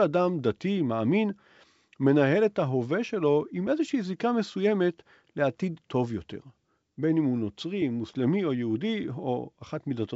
אדם דתי, מאמין, מנהל את ההווה שלו עם איזושהי זיקה מסוימת לעתיד טוב יותר, בין אם הוא נוצרי, מוסלמי או יהודי או אחת מדתות